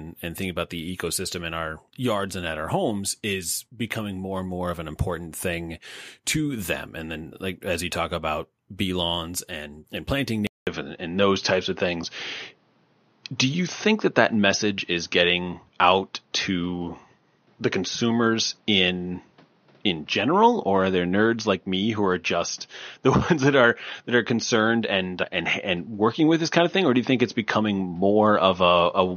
and, and thinking about the ecosystem in our yards and at our homes is becoming more and more of an important thing to them. And then like, as you talk about bee lawns and, and planting native and, and those types of things, do you think that that message is getting out to the consumers in in general, or are there nerds like me who are just the ones that are that are concerned and and and working with this kind of thing, or do you think it's becoming more of a, a